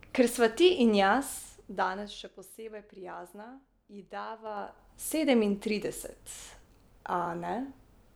Ker sva ti in jaz danes še posebej prijazna, ji dava sedemintrideset, a ne?